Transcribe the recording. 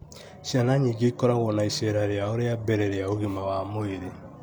ciana nyingĩ ikoragwo na iceera rĩao rĩa mbere rĩa ũgima wa mwĩrĩ.